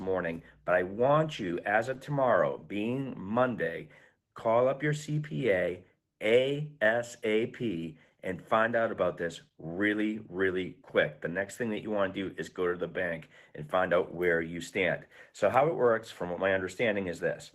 morning, but I want you, as of tomorrow, being Monday, call up your CPA ASAP and find out about this really, really quick. The next thing that you want to do is go to the bank and find out where you stand. So, how it works, from what my understanding, is this.